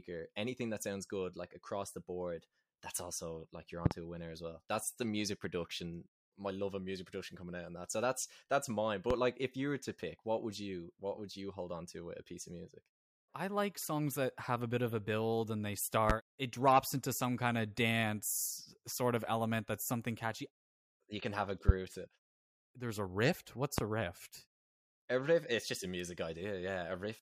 anything that sounds good, like across the board, that's also like you're onto a winner as well. That's the music production my love of music production coming out on that. So that's that's mine. But like if you were to pick, what would you what would you hold on to with a piece of music? I like songs that have a bit of a build and they start it drops into some kind of dance sort of element that's something catchy. You can have a groove to There's a rift? What's a rift? A riff it's just a music idea, yeah. A riff